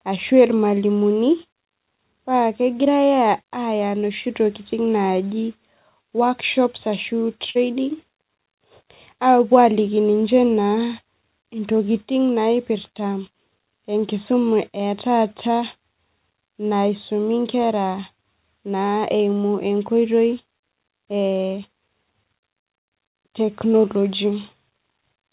ashu irmalimuni na kegirai aya noshi tokitin naji Worksop, training apuo aliki ninche ntokitin naipirta enkisuma etaa naisumi nkera eimu enkoitoi e technology